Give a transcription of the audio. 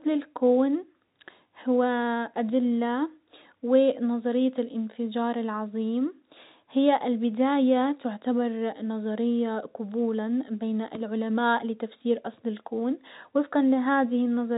الكون هو ادلة، ونزرية الانفجار العظيم هي البداية. تعتبر نزرية قبولا بين العلماء لتفسير اصل الكون، وفقا لهذه النظرية